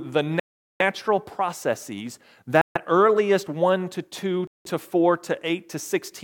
the natural processes, that earliest 1 to 2 to 4 to 8 to 16,